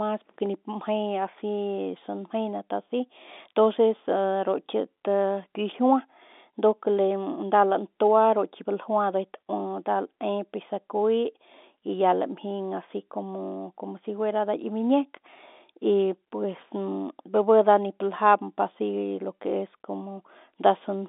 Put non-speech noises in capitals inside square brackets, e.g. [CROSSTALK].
nomas porque nip mje asi samjindat asi entonces ru ki ljiua nduk ljua ru ki baljua ndujuy taui nda laep biu ki sakuy y ya lamjing asi como como si fura nda ki miñiek y pues [HESITATION] bi nda nip ljamp asi lo que es como nda samjeng